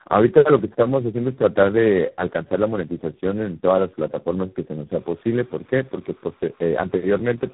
Ahorita lo que estamos haciendo es tratar de alcanzar la monetización en todas las plataformas que se nos sea posible. ¿Por qué? Porque poste- eh, eh, anteriormente,